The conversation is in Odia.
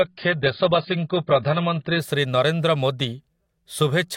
ଉପଲକ୍ଷେ ଦେଶବାସୀଙ୍କୁ ପ୍ରଧାନମନ୍ତ୍ରୀ ଶ୍ରୀ ନରେନ୍ଦ୍ର ମୋଦୀ ଶୁଭେଛା